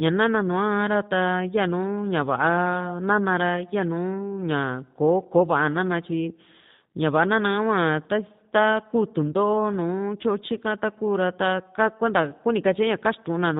ña nanua ra ya´nu ña va´a na´na ra yanu ña ko kò´o va´a nana tyi ña va´a nana hua ta ta kuu tundoó nu tyo tyika taku ra ta kuenta kuni katye ña kaxtuun náa